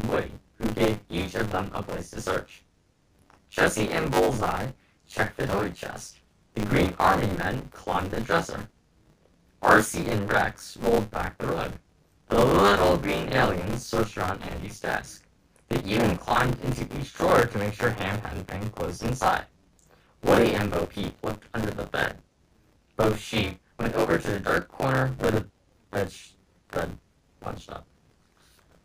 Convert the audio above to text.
Woody, who gave each of them a place to search. Jessie and Bullseye checked the toy chest. The Green Army men climbed the dresser. RC and Rex rolled back the rug. The little green aliens searched around Andy's desk. They even climbed into each drawer to make sure Hamm hadn't been closed inside. Woody and Bo Peep looked under the bed. Bo Sheep went over to the dark corner where the bed spread bunched up.